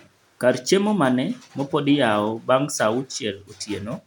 Karchiemo mane mapodiyawo bang saa uchiel otieno